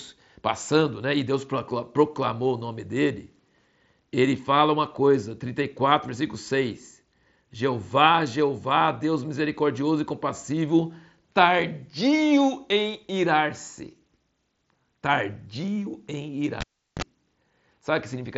passando, né? E Deus proclamou o nome dele. Ele fala uma coisa, 34, versículo 6. Jeová, Jeová, Deus misericordioso e compassivo, tardio em irar-se. Tardio em irar-se. Sabe o que significa